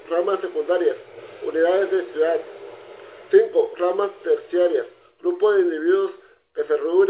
Ramas secundarias. Unidades de ciudad. 5. Ramas terciarias. Grupo de individuos que se reúnen